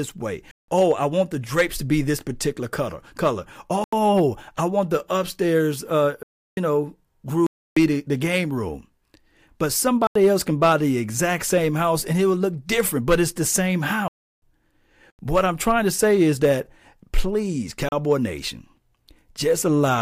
this way. Oh, I want the drapes to be this particular color. color. Oh, I want the upstairs, uh, know, groove be the, the game room. But somebody else can buy the exact same house and it will look different, but it's the same house. What I'm trying to say is that please, Cowboy Nation, just allow